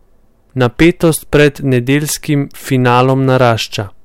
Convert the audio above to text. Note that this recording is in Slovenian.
Napetost pred nedeljskim finalom narašča.